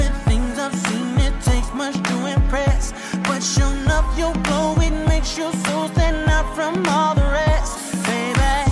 with, things I've seen, it takes much to impress. But sure enough, your glow it makes your soul stand out from all.